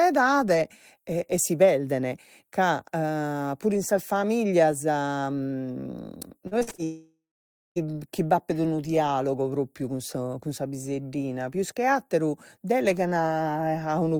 edade, e e si perden puru in sas familias, no est chi bi chi b'apet unu dialogu propriu cun so cun sa piseddina, pius che atteru delegan unu